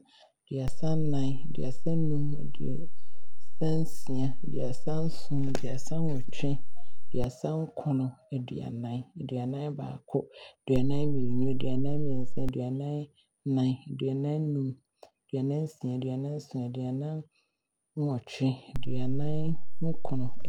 aduasa-nnan, aduasa-num, aduasa- nsia, aduasa-nson, aduasa-nnwɔtwe, aduasa-nkron, aduanan. Aduanan baako, aduanan mmienu, aduanan mmiɛnsa, aduanan nnan, aduanan num, aduanan nsia, aduanan nson, aduanan nwɔtwe, aduanan nkron,